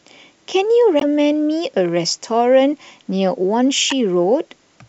can you recommend me a restaurant near Wan Shih Road